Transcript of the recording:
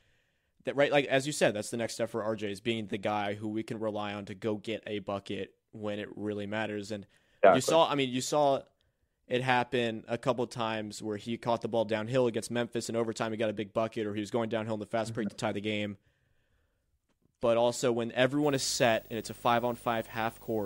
that right like as you said, that's the next step for RJ is being the guy who we can rely on to go get a bucket when it really matters. And exactly. you saw, I mean, you saw it happen a couple times where he caught the ball downhill against Memphis in overtime. He got a big bucket, or he was going downhill in the fast break mm-hmm. to tie the game. But also, when everyone is set and it's a five on five half court,